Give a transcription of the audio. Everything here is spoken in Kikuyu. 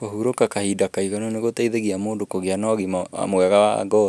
Kũhurúka kahinda kaĩganu nĩ gũteithagia mũndũ kúgía na úgima mwega wa ngothi.